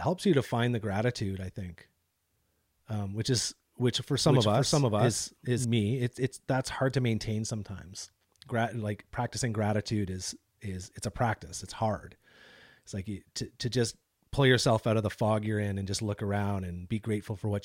helps you to find the gratitude. I think, um, which is which for some of us is me. It's it's that's hard to maintain sometimes. Grat like practicing gratitude is is it's a practice. It's hard. It's like you, to to just pull yourself out of the fog you're in and just look around and be grateful for what